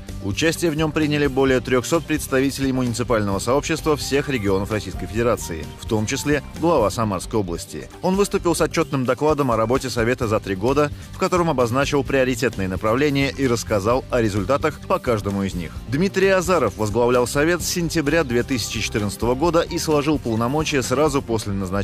Участие в нем приняли более 300 представителей муниципального сообщества всех регионов Российской Федерации, в том числе глава Самарской области. Он выступил с отчетным докладом о работе Совета за три года, в котором обозначил приоритетные направления и рассказал о результатах по каждому из них. Дмитрий Азаров возглавлял Совет с сентября 2014 года и сложил полномочия сразу после